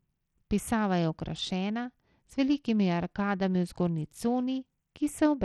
Pisava je okrašena, z velikimi arkadami v zgornji coni, ki se